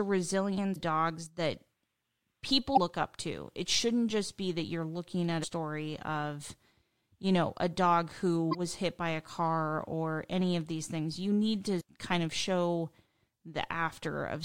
a resilience dogs that people look up to. It shouldn't just be that you're looking at story of, you know, a dog who was hit by a car or any of these things. You need to kind of show the after of